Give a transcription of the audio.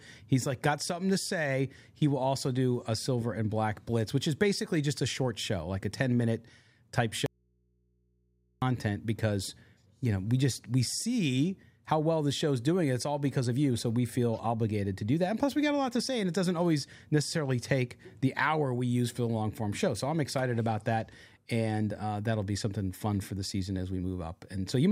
he's like got something to say, he will also do a silver and black blitz, which is basically just a short show, like a 10 minute type show content because, you know, we just we see how well the show's doing. It's all because of you. So we feel obligated to do that. And plus we got a lot to say and it doesn't always necessarily take the hour we use for the long form show. So I'm excited about that and uh, that'll be something fun for the season as we move up. And so you